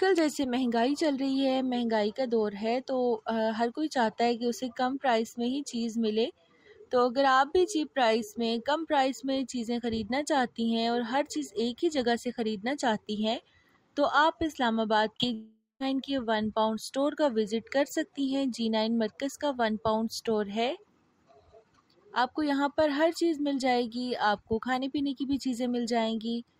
जैसे महंगाई चल रही है महंगाई का दौर है तो हर कोई चाहता है कि उसे कम प्राइस में ही चीज़ मिले तो अगर आप भी चीप प्राइस में कम प्राइस में चीज़ें ख़रीदना चाहती हैं और हर चीज़ एक ही जगह से ख़रीदना चाहती हैं तो आप इस्लामाबाद के नाइन के वन पाउंड स्टोर का विज़िट कर सकती हैं जी नाइन मरकज़ का वन पाउंड स्टोर है आपको यहाँ पर हर चीज़ मिल जाएगी आपको खाने पीने की भी चीज़ें मिल जाएंगी